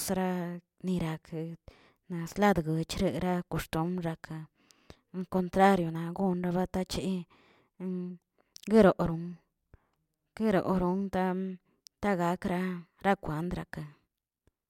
dira nirakə naꞌ sladgochree ra koxtombr raalcontrariona wnabatoche, gueroꞌoron gueroꞌoron tan tagakra rakwandrakə.